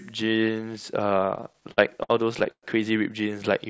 jeans uh like all those like crazy ripped jeans like you